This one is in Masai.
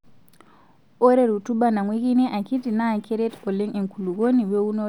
Ore rutuba nang'uikini akiti naa kereet oleng enkulukuoni weunore